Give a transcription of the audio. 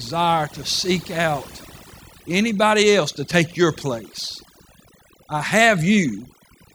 desire to seek out anybody else to take your place. I have you,